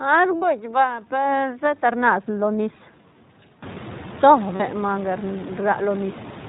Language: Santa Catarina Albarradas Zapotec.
ah rguitk banga per sheta rnas ne lo nis tobe manga rga lo nis